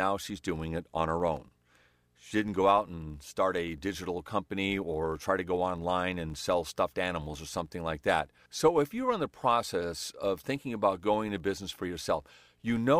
now she's doing it on her own. She didn't go out and start a digital company or try to go online and sell stuffed animals or something like that. So, if you're in the process of thinking about going into business for yourself, you know